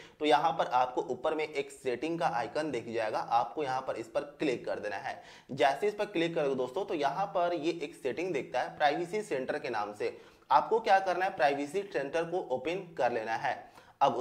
तो यहाँ पर आपको ऊपर में एक सेटिंग का आइकन दिख जाएगा आपको यहाँ पर इस पर क्लिक कर देना है जैसे इस पर क्लिक करोगे दोस्तों तो यहाँ पर ये एक सेटिंग दिखता है प्राइवेसी सेंटर के नाम से आपको क्या करना है प्राइवेसी सेंटर को ओपन कर लेना है अब